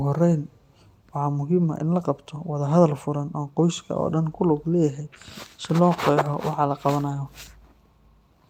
horeyn waxa muhim ahh in laqabto wadha hadhal furan oo qoyska oo Dan kuluga leyaha si loogadho waxa laqabanayo,